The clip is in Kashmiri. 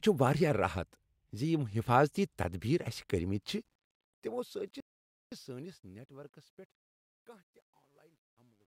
چھُ واریاہ راحت ز یم حفاظتی تدبیر اسِہ کرۍمتۍ چھ تمو سۭتۍ چھ سٲنس نیٹ ؤرکس پیٹھ کانہہ تِہ آن لاین حملہٕ رکیومُت۔